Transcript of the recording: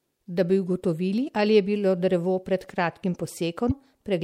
Da bi ugotovili, ali je bilo drevo pred kratkim posekano,